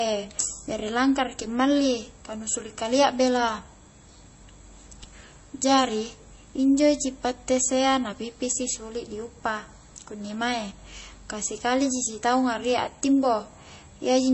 e jari langkara ki ammali ka nu suli kalia bela jari injo ji pettesea na pippisi suli di uppa kunni mae, ka sikaliji si taunga riek attimbo iyaji